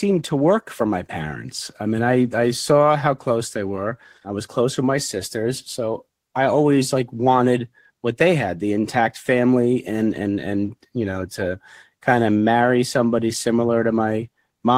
seemed to work for my parents. I mean, I, I saw how close they were. I was close with my sisters, so I always like wanted what they had, the intact family and and and you know, to kind of marry somebody similar to my